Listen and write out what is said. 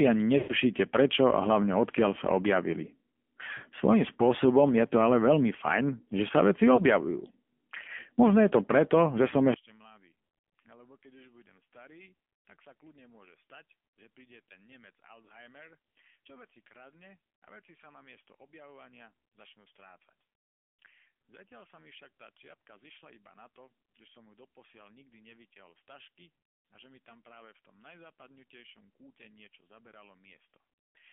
ani netušíte prečo a hlavne odkiaľ sa objavili. Svojím spôsobom je to ale veľmi fajn, že sa veci objavujú. Možno je to preto, že som ešte mladý. Alebo keď už budem starý, tak sa kľudne môže stať, že príde ten Nemec Alzheimer, čo veci kradne a veci sa na miesto objavovania začnú strácať. Zatiaľ sa mi však tá čiapka zišla iba na to, že som ju doposiaľ nikdy nevytiahol z tašky a že mi tam práve v tom najzápadnutejšom kúte niečo zaberalo miesto.